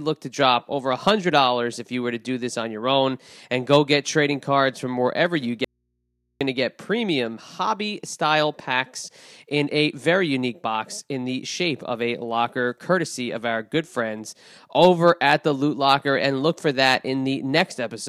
look to drop over $100 if you were to do this on your own and go get trading cards from wherever you get going to get premium hobby style packs in a very unique box. In in the shape of a locker, courtesy of our good friends over at the Loot Locker. And look for that in the next episode